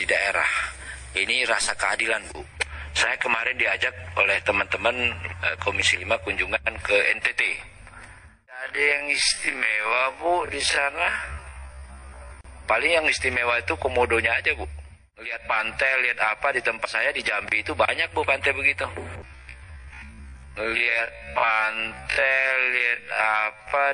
daerah. Ini rasa keadilan, Bu. Saya kemarin diajak oleh teman-teman eh, Komisi 5 kunjungan ke NTT. Ada yang istimewa Bu di sana? Paling yang istimewa itu komodonya aja Bu. Lihat pantai, lihat apa di tempat saya di Jambi itu banyak Bu pantai begitu. Lihat pantai, lihat apa